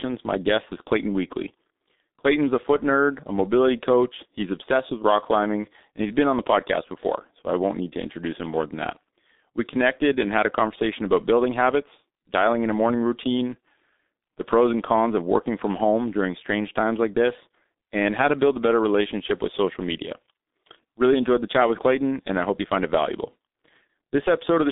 my guest is Clayton Weekly. Clayton's a foot nerd, a mobility coach. He's obsessed with rock climbing, and he's been on the podcast before, so I won't need to introduce him more than that. We connected and had a conversation about building habits, dialing in a morning routine, the pros and cons of working from home during strange times like this, and how to build a better relationship with social media. Really enjoyed the chat with Clayton, and I hope you find it valuable. This episode of the